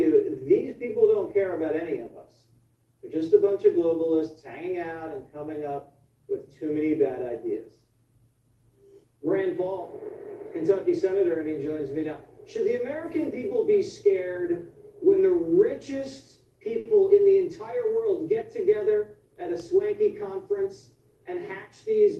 you, these people don't care just a bunch of globalists hanging out and coming up with too many bad ideas. Rand Paul, Kentucky senator, and he joins me now. Should the American people be scared when the richest people in the entire world get together at a swanky conference and hatch these